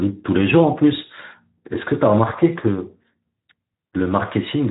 vie de tous les jours en plus. Est-ce que tu as remarqué que le marketing